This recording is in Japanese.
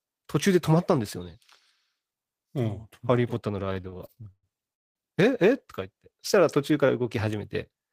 途中で止まったんですよね。うん。ハリー・ポッターのライドが。ええとか言って。そしたら途中から動き始めて。